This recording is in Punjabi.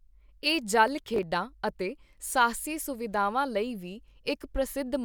ਇਹ ਜਲ ਖੇਡਾਂ ਅਤੇ ਸਾਹਸੀ ਸੁਵਿਧਾਵਾਂ ਲਈ ਵੀ ਇੱਕ ਪ੍ਰਸਿੱਧ